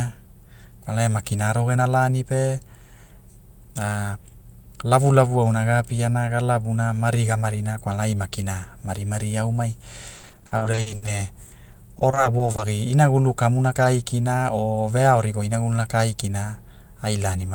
kwalna e maki aro gena lani pe, lavulavu auna ga apiana ga lavuna mari ga marina kwalna ai maki marimari aumai, aurai ne, ora vovagi inagulu kumuna ka aikina o ve aorigo inaguluna ka aikina, ai lani